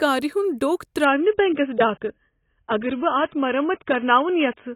كارِ ہنٛد ڈوٚکھ تراو نہٕ بینٛكس ڈاكہ اگر بہٕ اتھ مرمت كرناون ییٚژھ۔